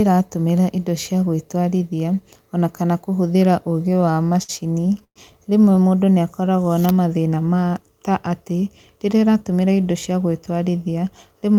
ndĩratũmĩra indo cia gwĩtwarithia o na kana kũhũthira ũgĩ wa macini, rĩmwe mũndũ nĩakoragwo na mathĩna ma ta atĩ rĩrĩa ũratũmĩra indo cia gwĩtwarithia, rĩmwe